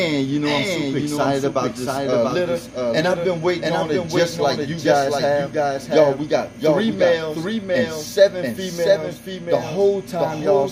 Man, you know I'm super excited about this uh, litter and I've been waiting on it just like you guys have. Y'all, we got three males and seven females the whole